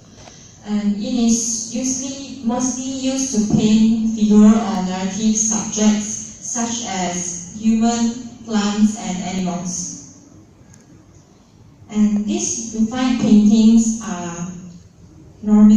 And it is usually mostly used to paint figurative or narrative subjects such as human, plants, and animals. And these refined paintings are normally